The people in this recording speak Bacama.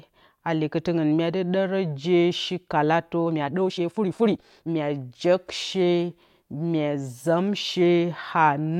a likɨtɨngin myedɨ ɗǝrǝ jee shikalatǝ mye dǝr shee furifuri my jok shee furifuri myezɨmshee hanɨngǝ